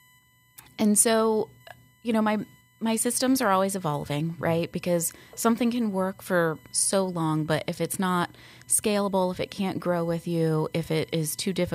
and so, you know, my my systems are always evolving, right? Because something can work for so long, but if it's not scalable, if it can't grow with you, if it is too